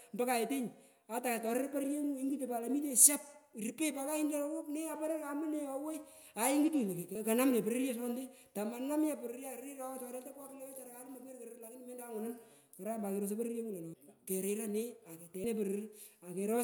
ompo kayetenyu atakatorir pororyengu ingutu pat lo mitenyi shap rupenyi pat kayini lo wup ne nya poror kamune owoi aai ingutunyi nya lo kanam ne pororye aswanete, tomanamiye pororye arir ooh tareito saya kulo koluman pororye karir lakini mento kaghanan karan pat kerosoi pororyengu lo no karira ne aketegha ne poror akesora